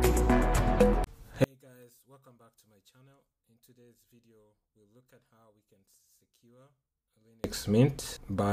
Hey guys, welcome back to my channel. In today's video, we'll look at how we can secure Linux Mint